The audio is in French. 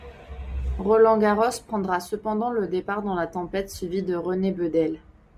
Roland Garros prendra cependant le départ dans la tempête, suivi de René Bedel.